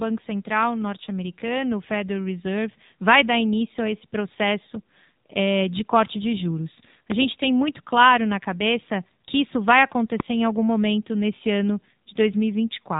Banco Central norte-americano, o Federal Reserve, vai dar início a esse processo é, de corte de juros. A gente tem muito claro na cabeça que isso vai acontecer em algum momento nesse ano de 2024.